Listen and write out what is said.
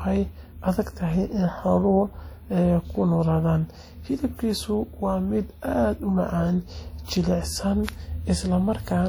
ay adag tahay in xooluhu ku noolaadaan. Hilibkiisu waa mid aad u macaan, jilicsan, isla markaana